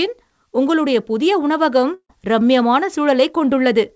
உங்களுடைய புதிய உணவகம் ரம்மியமான சூழலைக் கொண்டுள்ளது.